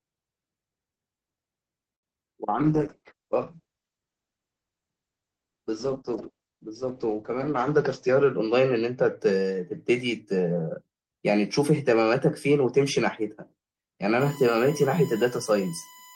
وعندك أه بالظبط بالظبط وكمان عندك اختيار الأونلاين إن أنت ت- تبتدي ت- يعني تشوف اهتماماتك فين وتمشي ناحيتها يعني انا اهتماماتي ناحيه الداتا ساينس فانا